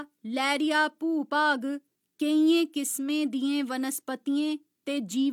लैह्‌रिया भूभाग केइयें किसमें दियें वनस्पतियें ते